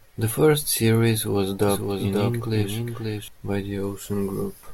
The first series was dubbed in English by The Ocean Group.